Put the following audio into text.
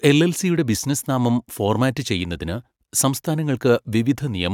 എൽഎൽസിയുടെ business നാമം format ചെയ്യുന്നതിന് സംസ്ഥാനങ്ങൾക്ക് വിവിധ